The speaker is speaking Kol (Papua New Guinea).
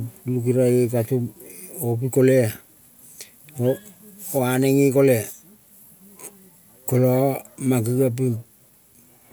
pulukeria e katum, opi kolea, o-vanenge kole mang geviong ping